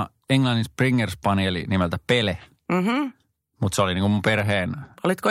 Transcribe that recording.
Englannin Springer Spanieli nimeltä Pele. Mhm. Mutta se oli niinku mun perheen. Olitko